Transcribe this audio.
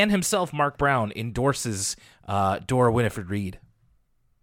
himself, Marc Brown, endorses uh, Dora Winifred Read.